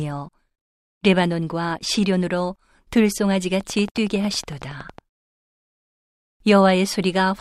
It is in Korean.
레바논과 시련으로 들송아지같이 뛰게 하시도다. 여호와의 소리가